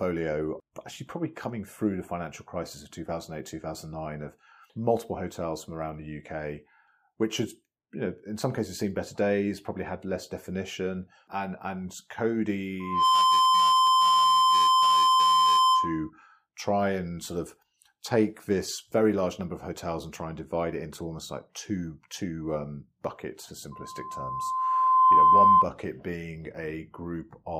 portfolio actually probably coming through the financial crisis of 2008 2009 of multiple hotels from around the UK, which has you know, in some cases seen better days, probably had less definition. And and Cody had this master plan with Barry Sternlicht to try and sort of take this very large number of hotels and try and divide it into almost like two two um, buckets for simplistic terms. You know, one bucket being a group